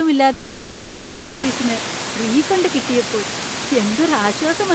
ഇല്ലാതെ ഫീസിന് റീഫണ്ട് കിട്ടിയപ്പോൾ എന്തൊരു ആശ്വാസമായിരുന്നെന്നോ!